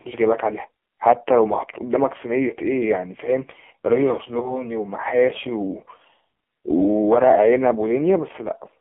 مش جايباك عليها حتى لو محطوط قدامك صينيه ايه يعني فاهم ريش دوني ومحاشي و... وورق عنب ودنيا بس لا